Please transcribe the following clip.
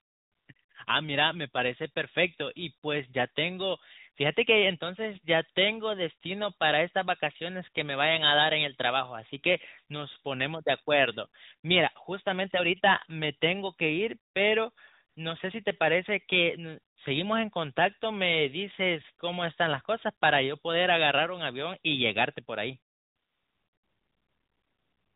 Ah, mira, me parece perfecto. Y pues ya tengo, fíjate que entonces ya tengo destino para estas vacaciones que me vayan a dar en el trabajo. Así que nos ponemos de acuerdo. Mira, justamente ahorita me tengo que ir, pero no sé si te parece que n- seguimos en contacto. Me dices cómo están las cosas para yo poder agarrar un avión y llegarte por ahí.